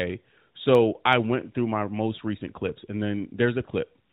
So I went through my most recent clips, and then there's a clip